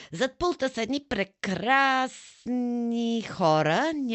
Зад пулта са едни прекрасни хора,